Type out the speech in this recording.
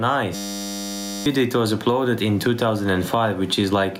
nice. video, it was uploaded in 2005, which is like